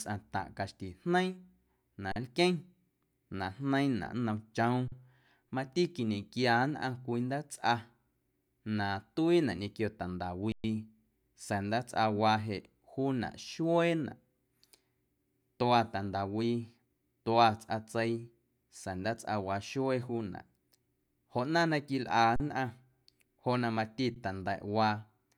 tsꞌaⁿ taⁿꞌ caxti jneiiⁿ na nlqueⁿ na jneiiⁿnaꞌ nnom choom mati quiñenquia nnꞌaⁿ cwii ndaatsꞌa na tuiinaꞌ ñequio tandawii sa̱a̱ ndaatsꞌawaa jeꞌ juunaꞌ xueenaꞌ tua tandawii, tua tsꞌatseii sa̱a̱ ndaatsꞌawaa xuee juunaꞌ joꞌ ꞌnaⁿ na quilꞌa nnꞌaⁿ joꞌ na mati ta̱nda̱ꞌwaa